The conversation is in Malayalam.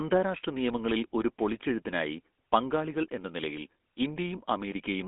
അന്താരാഷ്ട്ര നിയമങ്ങളിൽ ഒരു പൊളിച്ചഴുത്തിനായി പങ്കാളികൾ എന്ന നിലയിൽ ഇന്ത്യയും അമേരിക്കയും